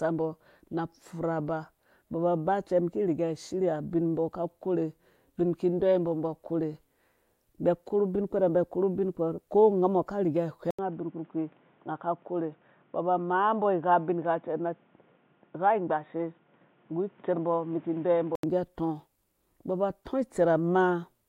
aba ba cɛ umum ki riga shirya ubin kideyiwe umbɔ umbɔ kore umbi akoru ubin kpɛrɛ umbe akoru ubin kpɛrɛ ko ungamɔ ka riga ahwɛnga ubin kpurkpi ungo ikore umbɔ aba amaambo igha ubingha cɛ umbɔ agha ingbaashe nggu itsermbɔ umum iki ideyiwe umbɔ ge atɔ umbɔ aba atɔ itsera amaa